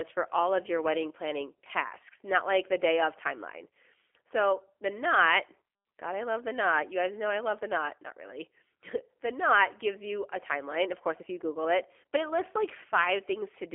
for all of your wedding planning tasks, not like the day of timeline. So the knot, God, I love the knot. You guys know I love the knot. Not really. the knot gives you a timeline, of course, if you Google it, but it lists like five things to